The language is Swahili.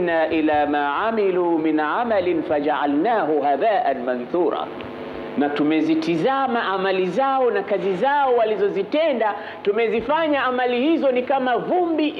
ila ma amilu min amalin fajaalnahu habaan manthura, na tumezitizama amali zao na kazi zao walizozitenda, tumezifanya amali hizo ni kama vumbi